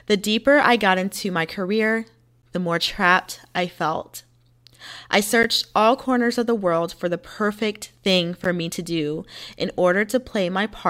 The deeper I got into my career, the more trapped I felt. I searched all corners of the world for the perfect thing for me to do in order to play my part